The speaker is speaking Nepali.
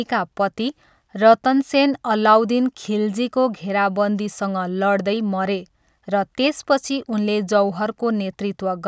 पति रतन सेन अलाउद्दिन खिल्जीको घेराबन्दीसँग लड्दै मरे र त्यसपछि उनले जौहरको नेतृत्व